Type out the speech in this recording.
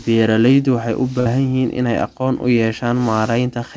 Beeraleydu waxay u baahan yihiin inay aqoon u yeeshaan maareynta